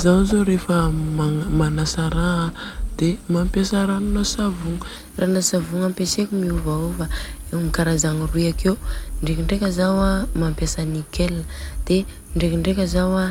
Zaho zô rehefa manasa raha de mampiasa ranona savogna. Ranona savogna ampeseko miovaova, karazagny roy akeo, indrendreka zao an mampiasa nickel de ndrendreka zao an